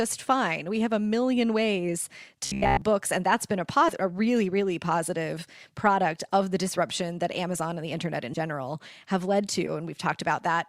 just fine. We have a million ways to get books and that's been a positive a really really positive product of the disruption that Amazon and the internet in general have led to and we've talked about that